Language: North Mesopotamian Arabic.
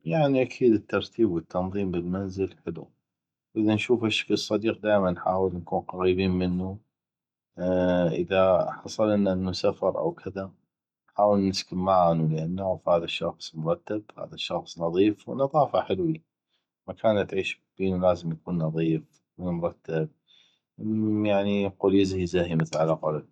يعني اكيد الترتيب والتنظيم بالمنزل حلو اذا نشوف هشكل صديق دايما نحاول انو نكون قغيبين منو اذا حصللنا انو سفر أو كذا نحاول نسكن معانو لان نعغف هذا الشخص مرتب هذا الشخص نظيف والنظافه حلوي المكان اللي تعيش بينو لازم يكون نظيف ومرتب يعني مثل ما نقول يزهي زهي على قولتنا